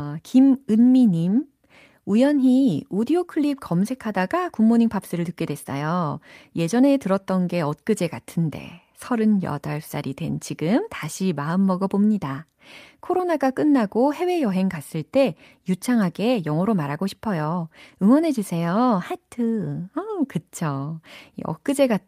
김은미님. 우연히 오디오 클립 검색하다가 굿모닝 팝스를 듣게 됐어요. 예전에 들었던 게 엊그제 같은데 38살이 된 지금 다시 마음먹어 봅니다. 코로나가 끝나고 해외여행 갔을 때 유창하게 영어로 말하고 싶어요. 응원해주세요. 하트. 어, 그쵸. 이 엊그제